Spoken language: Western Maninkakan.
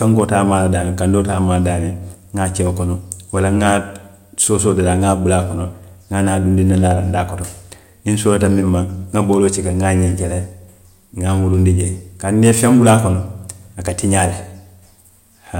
fenkoo te a maa la daamiŋ, kandoo te a maa la daamiŋ, n ŋa a ke wo kono, walla n ŋa a soosoo dadaa n ŋa a bula a kono, ŋa dunndi n na laarandaa koto, niŋ n soolata miŋ ma, n ŋa booloo sika n ŋa a ñenkelendi, n ŋa a muruundi jee, kaatu niŋ i ye feŋ bula a kono, a ka tiñaa le haa